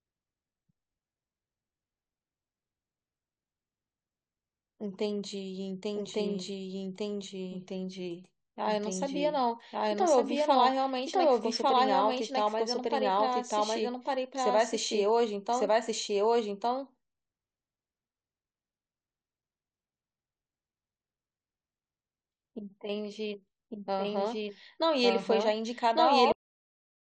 Entendi, entendi. Entendi. Ah, eu não sabia, não. Então, eu ouvi falar realmente, né, que ficou super em alta e tal, mas eu não parei pra assistir. Você vai assistir hoje, então? Entendi. Aham. Não, e ele foi já indicado a